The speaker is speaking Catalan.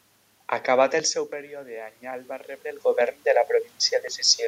Acabat el seu període anyal va rebre el govern de la província de Sicília.